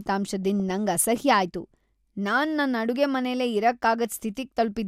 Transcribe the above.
ಫಲಿತಾಂಶದಿಂದ್ ನಂಗ್ ಅಸಹ್ಯ ಆಯ್ತು. ನಾನ್ ನನ್ ಅಡುಗೆಮನೆಲೆ ಇರಕ್ಕಾಗದ್ ಸ್ಥಿತಿಗೆ ತಲಪಿದ್ದೇನೆ.